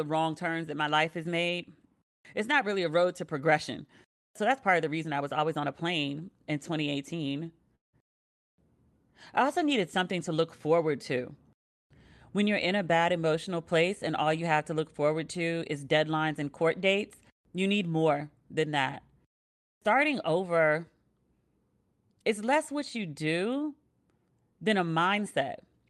wrong turns that my life has made. It's not really a road to progression. So that's part of the reason I was always on a plane in 2018. I also needed something to look forward to. When you're in a bad emotional place and all you have to look forward to is deadlines and court dates, you need more than that. Starting over is less what you do than a mindset.